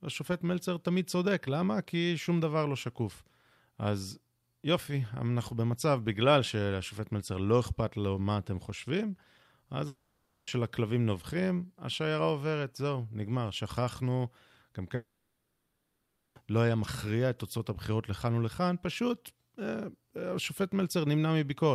השופט מלצר תמיד צודק, למה? כי שום דבר לא שקוף. אז יופי, אנחנו במצב, בגלל שהשופט מלצר לא אכפת לו מה אתם חושבים, אז של הכלבים נובחים, השיירה עוברת, זהו, נגמר, שכחנו, גם ככה לא היה מכריע את תוצאות הבחירות לכאן ולכאן, פשוט אה, השופט מלצר נמנע מביקורת,